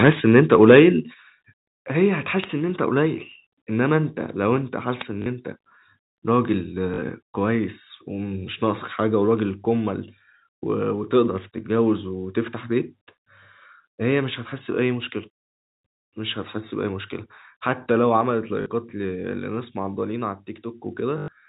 تحس ان انت قليل هي هتحس ان انت قليل انما انت لو انت حاسس ان انت راجل آه، كويس ومش ناقصك حاجة وراجل كمل و- وتقدر تتجوز وتفتح بيت هي مش هتحس بأي مشكلة مش هتحس بأي مشكلة حتى لو عملت لايكات ل- لناس معضلين على التيك توك وكده